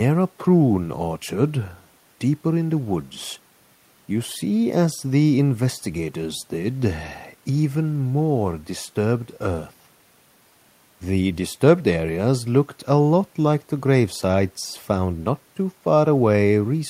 near a prune orchard, deeper in the woods. You see, as the investigators did, even more disturbed earth. The disturbed areas looked a lot like the gravesites found not too far away